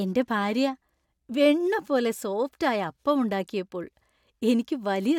എന്‍റെ ഭാര്യ വെണ്ണ പോലെ സോഫ്റ്റ് ആയ അപ്പം ഉണ്ടാക്കിയപ്പോൾ എനിക്ക് വലിയ